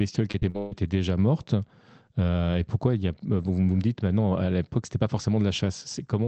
bestioles qui étaient mangées étaient déjà mortes euh, et pourquoi il y a, euh, vous, me dites maintenant à l'époque c'était pas forcément de la chasse c'est comment